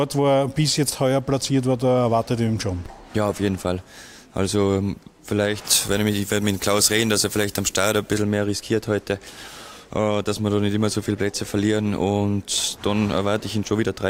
wo er bis jetzt heuer platziert war, da erwartet ihn schon. Ja, auf jeden Fall. Also ähm, vielleicht werde ich mit, Klaus reden, dass er vielleicht am Start ein bisschen mehr riskiert heute, äh, dass wir da nicht immer so viele Plätze verlieren. Und dann erwarte ich ihn schon wieder 3,